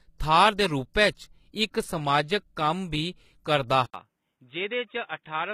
थाह्‌‌‌र दे रूपै च इक समाजक कम्म बी करदा हा, जेह्‌‌‌दे च ठारां